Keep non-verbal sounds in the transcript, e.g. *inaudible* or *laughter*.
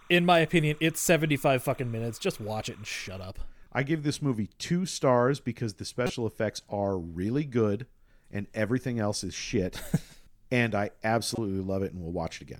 In my opinion, it's 75 fucking minutes. Just watch it and shut up. I give this movie two stars because the special effects are really good and everything else is shit. *laughs* and I absolutely love it and will watch it again.